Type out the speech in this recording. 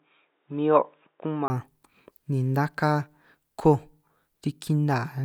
ni o' kuman ni naka koj riki nna